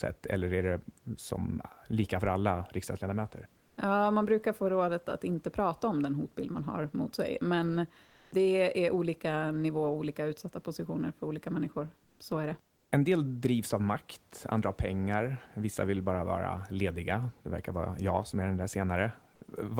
sätt? Eller är det som lika för alla riksdagsledamöter? Ja, man brukar få rådet att inte prata om den hotbild man har mot sig. Men det är olika nivå och olika utsatta positioner för olika människor. Så är det. En del drivs av makt, andra av pengar. Vissa vill bara vara lediga. Det verkar vara jag som är den där senare. Vad